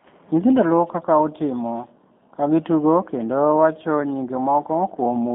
Nyithindo luwo kaka otimo, ka gitugo kendo wacho nyinge moko kuom